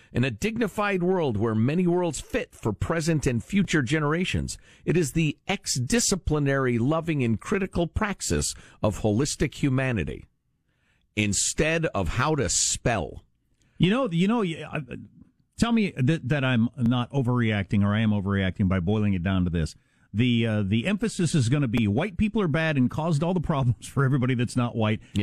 in a dignified world where many worlds fit for present and future generations. It is the ex-disciplinary, loving, and critical praxis of holistic humanity instead of how to spell. You know, you know, Tell me that, that I'm not overreacting or I am overreacting by boiling it down to this. The uh, the emphasis is going to be white people are bad and caused all the problems for everybody that's not white, yes.